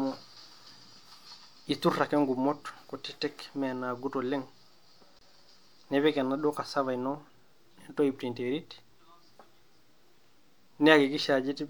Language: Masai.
iturr ake ing`umot kutiti mme naagut oleng. Nipik enaduo kasava ino nintoyip te nterit, niyakikisha ajo itipika